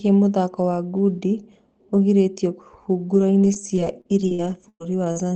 mũthako wa ngundi ũgirĩtio hũgũrũ-inĩ cia iria bũrũri wa